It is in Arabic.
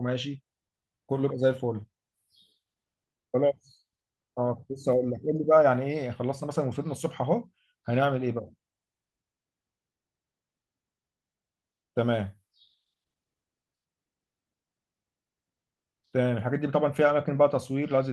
ماشي كله يبقى زي الفل خلاص اه كنت لسه اقول لك قول لي بقى يعني ايه خلصنا مثلا وصلنا الصبح اهو هنعمل ايه بقى تمام تمام الحاجات دي طبعا فيها اماكن بقى تصوير اللي عايز